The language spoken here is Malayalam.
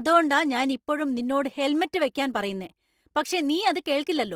അതോണ്ടാ ഞാൻ ഇപ്പോഴും നിന്നോട് ഹെൽമെറ്റ് വയ്ക്കാൻ പറയുന്നേ, പക്ഷേ നീ അത് കേൾക്കില്ലല്ലോ.